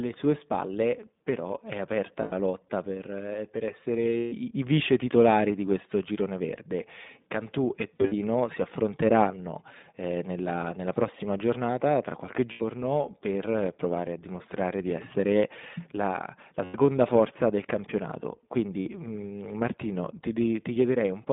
sue spalle però è aperta la lotta per, eh, per essere i, i, vice titolari di questo girone verde. Cantù e Torino si affronteranno eh, nella, nella, prossima giornata, tra qualche giorno, per provare a dimostrare di essere la, la seconda forza del campionato. Quindi mh, mm, Martino ti, ti chiederei un po'